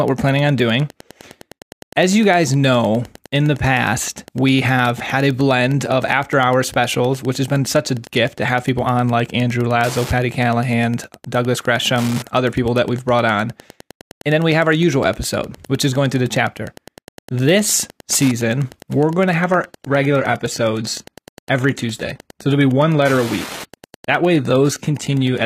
what we're planning on doing. As you guys know, in the past, we have had a blend of after hour specials, which has been such a gift to have people on like Andrew Lazo, Patti Callahan, Douglas Gresham, other people that we've brought on. And then we have our usual episode, which is going through the chapter. This season, we're going to have our regular episodes every Tuesday. So it will be one letter a week. That way, those continue at